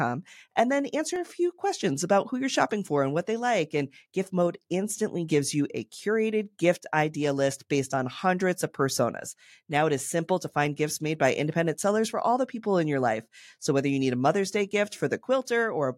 and then answer a few questions about who you're shopping for and what they like. And gift mode instantly gives you a curated gift idea list based on hundreds of personas. Now it is simple to find gifts made by independent sellers for all the people in your life. So whether you need a Mother's Day gift for the quilter or a